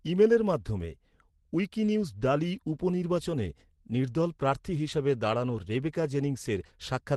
ইমেলের মাধ্যমে, Wikinews Daly উপ নির্বাচনে নির্দল প্রার্থী হিসাবে দাঁড়ানো রেবেকা জেনিংসের সাক্ষাৎকার